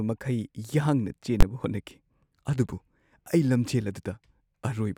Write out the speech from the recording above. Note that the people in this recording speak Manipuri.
ꯌꯥꯔꯤꯕꯃꯈꯩ ꯌꯥꯡꯅ ꯆꯦꯟꯅꯕ ꯍꯣꯠꯅꯈꯤ ꯑꯗꯨꯕꯨ ꯑꯩ ꯂꯝꯖꯦꯜ ꯑꯗꯨꯗ ꯑꯔꯣꯏꯕꯗ